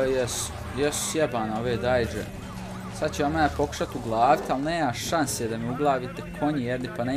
jes, jes sjeban ove dajđe. Sad će vam mene pokušat uglaviti, ali nema šanse da mi te konji jedni, pa ne